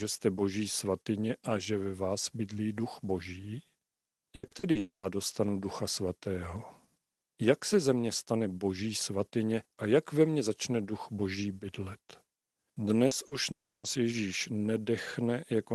jste boží svatyně a že ve vás bydlí duch boží? Jak tedy dostanu ducha svatého? Jak se ze mě stane boží svatyně a jak ve mně začne duch boží bydlet? Dnes už nás Ježíš nedechne jako